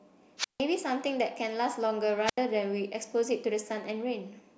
maybe something that can last longer rather than we expose it to the sun and rain